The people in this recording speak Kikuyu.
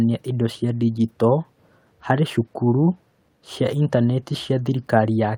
indo cia digito harĩ cukuru cia Intaneti cia thirikari ya